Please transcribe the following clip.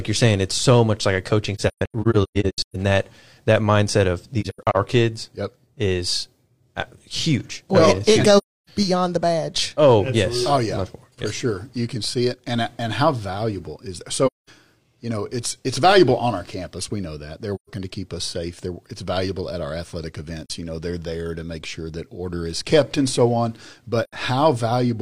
you're saying, it's so much like a coaching staff, and it really is. And that that mindset of these are our kids yep. is uh, huge. Well, I mean, it huge. goes beyond the badge. Oh Absolutely. yes. Oh yeah for sure. You can see it, and and how valuable is that? So, you know, it's it's valuable on our campus. We know that they're working to keep us safe. They're, it's valuable at our athletic events. You know, they're there to make sure that order is kept and so on. But how valuable